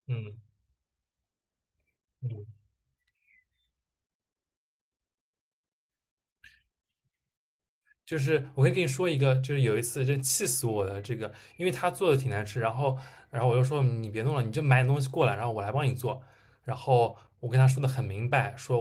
嗯嗯就是我可以跟你说一个，就是有一次真气死我的这个，因为他做的挺难吃，然后然后我就说你别弄了，你就买点东西过来，然后我来帮你做。然后我跟他说的很明白，说